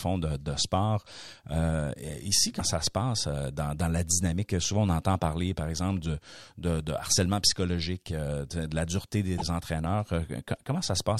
fond, de, sport. ici, ça se passe dans, la dynamique? Souvent, on entend parler, par exemple, de, harcèlement psychologique, de, la dureté des, entraîneurs. comment ça se passe